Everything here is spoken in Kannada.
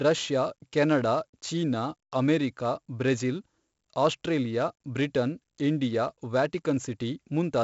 Russia, Canada, China, America, Brazil, Australia, Britain, India, Vatican city, ಮುಂತಾದ